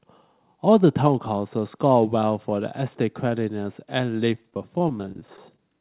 all the town councils scored well for the estate and lift performance